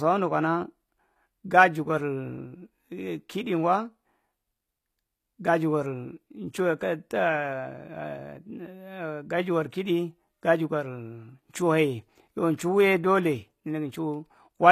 nu kana gaajigor kidi gwa gajigwar chuwae kattaa gajigar kidi ghajigor chuhamyae yo nchuhu yae able ninigi chuhu